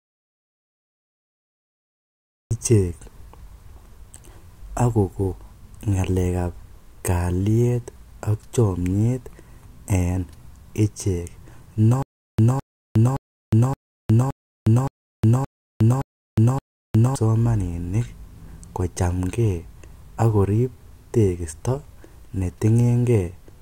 ichek akoko ngalekap kaliet ak chomiet en ichek noton kipsomaninik kochamke akorib tegosti netindo